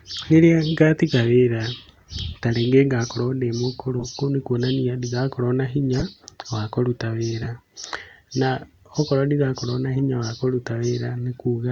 Rĩrĩa ngatiga wĩra ta rĩngĩ ngakorwo ndĩ mũkũru, kũu nĩ kũonania ndigakorwo na hinya wa kũruta wĩra. Na okorwo ndigakorwo na hinya wa kũruta wĩra nĩkuga